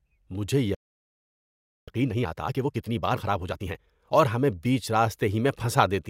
مجھے یقین نہیں آتا کہ وہ کتنی بار خراب ہو جاتی ہیں اور ہمیں بیچ راستے ہی میں پھنسا دیتی